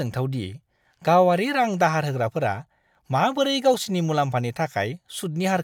जोंथाव दि गावारि रां-दाहार होग्राफोरा माबोरै गावसिनि मुलाम्फानि थाखाय सुदनि